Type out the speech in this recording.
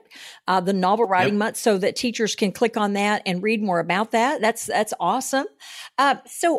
uh, the Novel Writing yep. Month, so that teachers can click on that and read more about that. That's that's awesome. Uh, so,